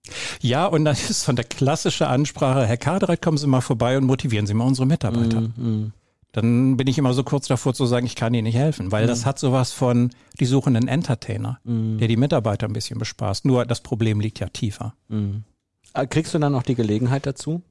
Ja, und das ist von der klassische Ansprache, Herr Kadereit, kommen Sie mal vorbei und motivieren Sie mal unsere Mitarbeiter. Mhm. mhm dann bin ich immer so kurz davor zu sagen, ich kann dir nicht helfen, weil mhm. das hat sowas von, die suchenden Entertainer, mhm. der die Mitarbeiter ein bisschen bespaßt. Nur das Problem liegt ja tiefer. Mhm. Ah, kriegst du dann auch die Gelegenheit dazu,